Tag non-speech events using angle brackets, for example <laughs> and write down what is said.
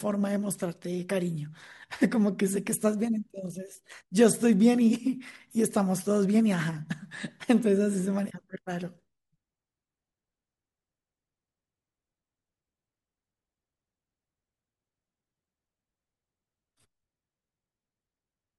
forma de mostrarte cariño, <laughs> como que sé que estás bien, entonces yo estoy bien y, y estamos todos bien y ajá, <laughs> entonces así se maneja, muy raro.